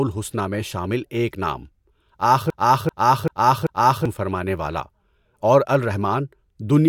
الحسنی میں شامل ایک نام، آخرت فرمانے والا، اور "الرحمٰن" دنیا